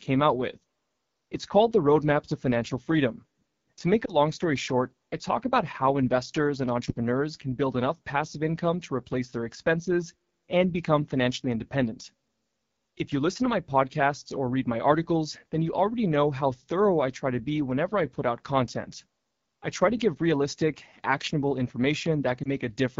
came out with. It's called The Roadmap to Financial Freedom. To make long story short, I talk about how investors and entrepreneurs can build enough passive income to replace their expenses and become financially independent. If you listen to my podcasts or read my articles, then you already know how thorough I try to be whenever I put out content. I try to give realistic, actionable information that can make a difference